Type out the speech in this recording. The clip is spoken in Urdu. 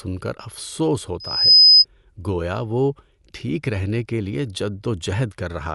سن کر افسوس ہوتا ہے، گویا وہ ٹھیک رہنے کے لیے جدوجہد کر رہا